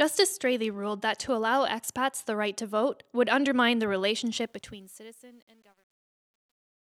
Justice Strathy ruled that to allow expats the right to vote would undermine the relationship between citizen and government, the social